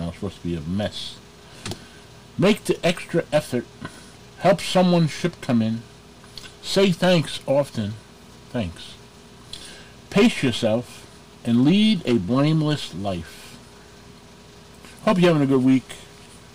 know. supposed to be a mess. Make the extra effort. Help someone's ship come in. Say thanks often. Thanks. Pace yourself and lead a blameless life. Hope you're having a good week.